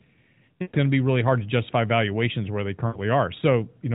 going to be really hard to justify valuations where they currently are. So, you know,